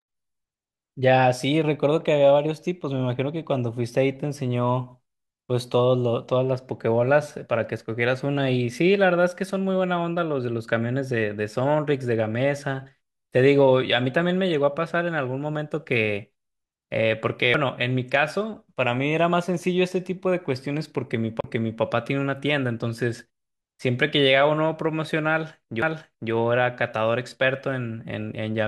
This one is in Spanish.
Ya, sí, recuerdo que había varios tipos. Me imagino que cuando fuiste ahí te enseñó pues todos lo- todas las pokebolas eh, para que escogieras una. Y sí, la verdad es que son muy buena onda los de los camiones de, de Sonrix, de Gamesa. Te digo, y a mí también me llegó a pasar en algún momento que, eh, porque bueno, en mi caso, para mí era más sencillo este tipo de cuestiones porque mi papá tiene una tienda. Entonces, siempre que llegaba un nuevo promocional, yo era catador experto en, en, en